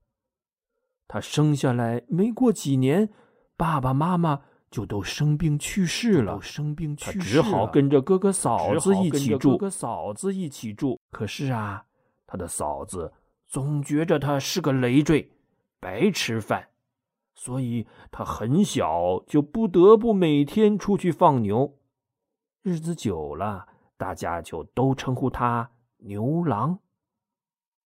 他生下来没过几年，爸爸妈妈。就都生病去世了，他只好跟着哥哥嫂子一起住。可是啊，他的嫂子总觉着他是个累赘，白吃饭，所以他很小就不得不每天出去放牛。日子久了，大家就都称呼他牛郎。